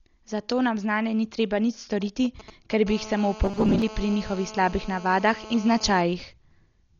Zato nam zanje ni treba nič storiti, ker bi jih samo opogumili pri njihovih slabih navadah in značajih.